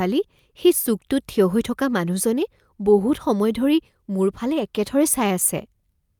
সেই চুকটোত থিয় হৈ থকা মানুহজনে বহুত সময় ধৰি মোৰ ফালে একেথৰে চাই আছে।